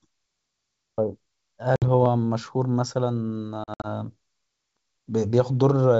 هل هو مشهور مثلا آه بي- بياخد دور